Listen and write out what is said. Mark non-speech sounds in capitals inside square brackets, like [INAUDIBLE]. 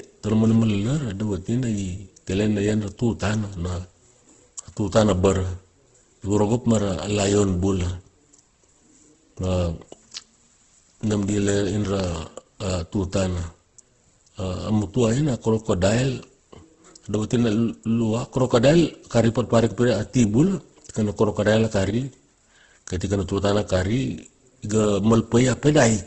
tara umana malalar, a dovotina i, tele na ian ra tutana ona tutana a bara. I vorogop mara lion bula. Ma, nam dila ian ra, [HESITATION] a tutana. A mutuaina a crocodile, dovotina lu- lua a crocodile, crocodile a kari parparika, ati bula, tikana crocodile a kari, kai tikana tutana a kari, iga, mal pa ia a pedeaik..